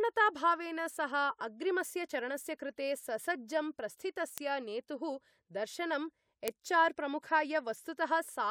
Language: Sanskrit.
पूर्णताभावेन सह अग्रिमस्य चरणस्य कृते ससज्जं प्रस्थितस्य नेतुः दर्शनं एच्.आर्. प्रमुखाय वस्तुतः